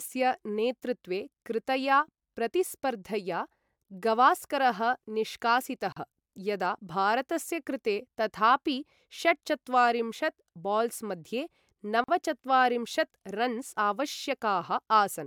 इत्यस्य नेतृत्वे कृतया प्रतिस्पर्धया गवास्करः निष्कासितः, यदा भारतस्य कृते तथापि षट्चत्वारिंशत् बाल्स् मध्ये नवचत्वारिंशत् रन्स् आवश्यकाः आसन्।